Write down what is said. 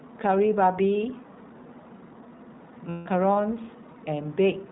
Kari Babi Macarons and Baked